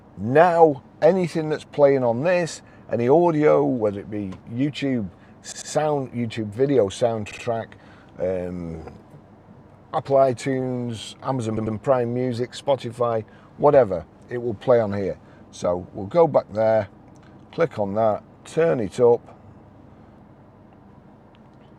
Now, anything that's playing on this, any audio, whether it be YouTube sound, YouTube video soundtrack, um, Apple iTunes, Amazon Prime Music, Spotify, whatever, it will play on here. So we'll go back there click on that, turn it up.